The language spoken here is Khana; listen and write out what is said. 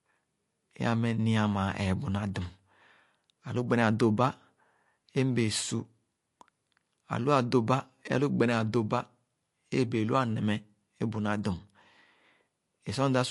é ameh nia mãã ẽẽ bu na dum, ãlu gbene ãdoba é mbẽẽ su. Ãlu adõba é alu gbene ãdoba é ẽbéé lu anemẽh é bu nadum. É sor mda